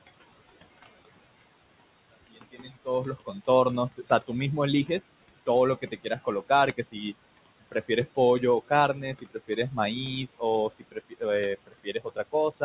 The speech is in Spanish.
Y, y es muy, muy bueno porque también tienen todos los contornos. t- O sea, tú mismo eliges todo lo que te quieras colocar, que si t- prefieres pollo o carne, si prefieres maíz o si prefi- eh, prefieres otra cosa,